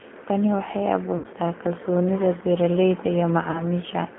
Tani waxay abuurtaa kalsoonida beeralayda iyo macaamiisha.